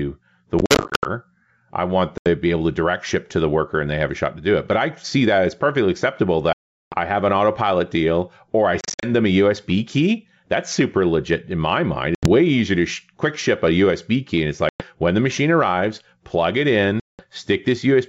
the worker. I want to be able to direct ship to the worker and they have a shot to do it. But I see that as perfectly acceptable that I have an autopilot deal or I send them a USB key. That's super legit in my mind. way easier to sh- quick ship a USB key. And it's like when the machine arrives, plug it in, stick this USB